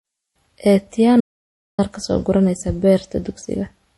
Atieno khudaar ka soo guranaysaa beerta dugsiga